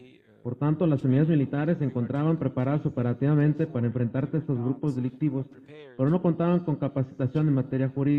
Por tanto, las unidades militares se encontraban preparadas operativamente para enfrentarse a estos grupos delictivos, pero no contaban con capacitación en materia jurídica,